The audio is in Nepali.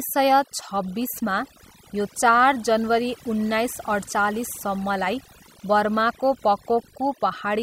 सय छब्बिसमा, यो चार जनवरी उन्नाइस अठ्चालिससम्मलाई बर्माको पकोक्कू पाहाडी